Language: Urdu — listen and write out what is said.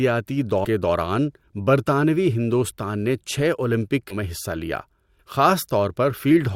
دور کے دوران، برطانوی ہندوستان نے چھ اولمپک میں حصہ لیا، خاص طور پر فیلڈ